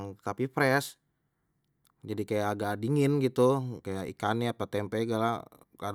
tapi fresh, jadi kayak agak dingin gitu kayak ikannya apa tempe gala